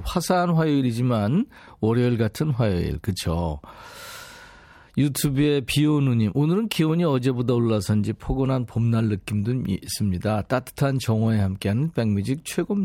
화사한 화요일이지만 월요일 같은 화요일. 그쵸? 유튜브에 비오누님, 오늘은 기온이 어제보다 올라선지 포근한 봄날 느낌도 있습니다. 따뜻한 정오에 함께하는 백뮤직 최고입니다.